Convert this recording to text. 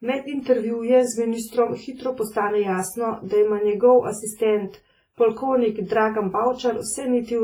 Med intervjujem z ministrom hitro postane jasno, da ima njegov asistent polkovnik Dragan Bavčar vse niti